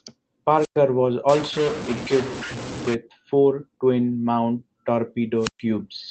"Parker" was also equipped with four twin mount torpedo tubes.